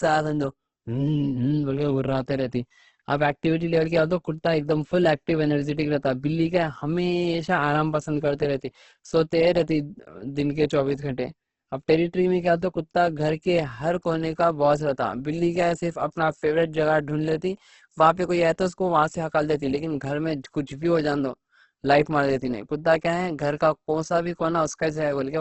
آتا تو گھراتی رہتی۔ اب ایکٹیویٹی لیول کیا ہے؟ تو کتا اکڈام فل ایکٹیو، انرجیٹک رہتا؛ بلی کیا ہے ہمیشہ آرام پسند رہتی، سوتی رہتی دن کے چوبیس گھنٹے۔ اب ٹیریٹری میں کیا ہے؟ تو کتا گھر کے ہر کونے کا باس رہتا؛ بلی کیا ہے صرف اپنا فیورٹ جگہ ڈھونڈ لیتی، وہاں پہ کوئی آتا تو اس کوں وہاں سے ہکال دیتی، لیکن گھر میں کچھ بھی ہو جان دو لائٹ مار دیتی نہیں۔ کتا کیا ہے گھر کا کونسا بھی کونہ اس کا ہی ہے، صحیح بول کیا